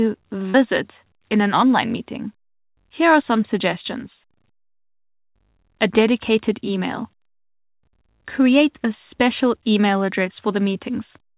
visit in an online meeting? Here are some suggestions a dedicated email. Create a special email address for the meetings,